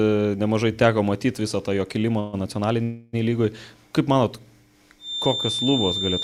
e, nemažai teko matyti visą tą jo kilimą nacionaliniai lygoj. Kaip manot, kokios lubos galėtų būti?